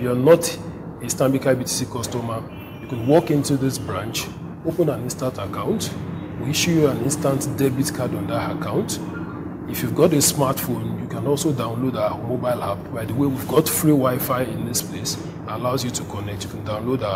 you're not a Stanbic IBTC customer, you can walk into this branch, open an instant account, we issue you an instant debit card on that account. If you've got a smartphone, you can also download our mobile app. By the way, we've got free Wi-Fi in this place. It allows you to connect. You can download